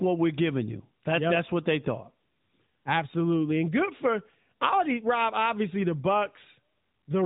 what we're giving you. That yep. that's what they thought. Absolutely, and good for all the Rob. Obviously, the Bucks, the